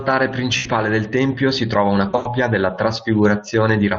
l'altare principale del tempio si trova una copia della "Trasfigurazione" di